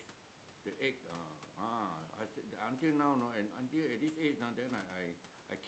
the egg ah a'ah I search until now you know and until at this age ah then I I I